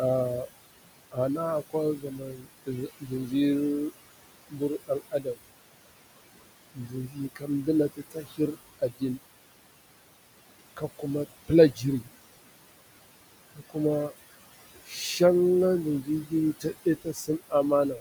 ana akwa nzinzi buru dan adam, tsitsi ka mdinati ta hir adinka kuma pila jiri, ka kuma shang tsitsijiri tsaɗe ta sim amara ngi